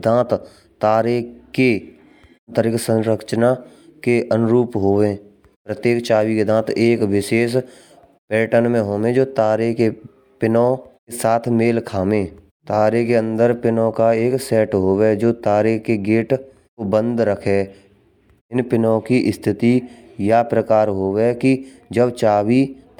दंत तारेण के तर्क संरचना के अनुरूप होवे। प्रत्येक चाबी के दंत एक विशेष पैटर्न मा होवे जो तारेण के पिनों के साथ मेल खावे। तारेण के अंदर पिनों का एक सेट होवे जो तारेण के गेट बंद रखे, इन पिनो की स्थिति या प्रकार होवे जब चाबी